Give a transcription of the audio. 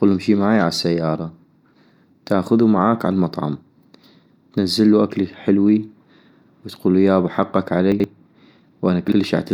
قلو امشي معاي عالسيارة - تاخذو معاك عالمطعم تنزلو اكلي حلوي ، وتقلو يابا حقك علي وأنا كلش اعتذر